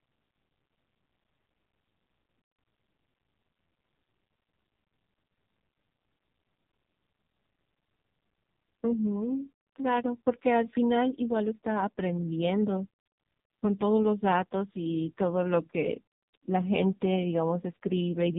ujú. Claro, porque al final igual está aprendiendo con todos los datos y todo lo que la gente, digamos, escribe y